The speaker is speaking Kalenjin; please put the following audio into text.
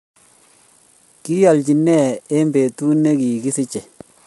kialchini nee eng'betut ne kikisichei